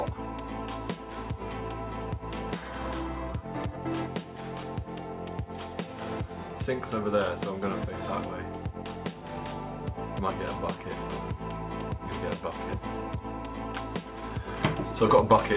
Sink's over there, so I'm gonna face that way. Might get a bucket. gonna get a bucket. So I've got a bucket